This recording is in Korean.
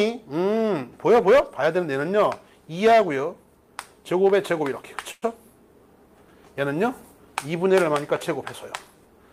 음 보여 보여? 봐야 되는 얘는요. 2하고요. 제곱에 제곱 이렇게 그쵸? 얘는요. 2분의 1을하니까 제곱해서요.